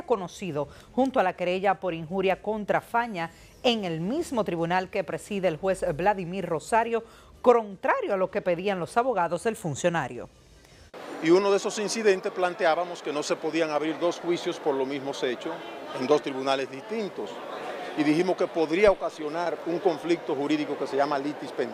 conocido junto a la querella por injuria contra Faña en el mismo tribunal que preside el juez Vladimir Rosario, contrario a lo que pedían los abogados del funcionario. Y uno de esos incidentes planteábamos que no se podían abrir dos juicios por los mismos hechos en dos tribunales distintos. Y dijimos que podría ocasionar un conflicto jurídico que se llama litispendencia.